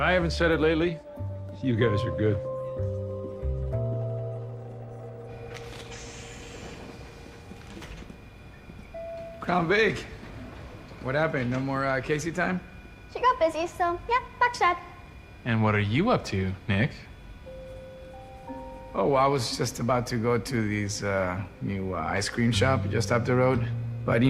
I haven't said it lately, you guys are good. Crown Vic, what happened? No more uh, Casey time? She got busy, so yeah, back shed. And what are you up to, Nick? Oh, I was just about to go to this uh, new uh, ice cream shop just up the road. But you